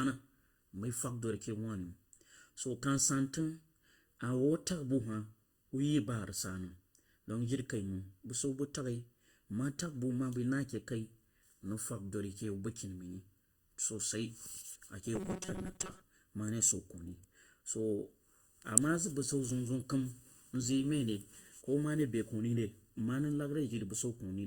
pana nrig fag a keh a nan rig yau wah ri su koh santng a wuh atang bu haha wu yeh ba a rig sah, nam dang jinkaimang bushu butan nma tag bu nma bai na keh kai nnig fag drui a yau abng keni mai sosai, a keh yau bei ri ko ma deh be kuri renma rig lang de jiri bushu kuh ri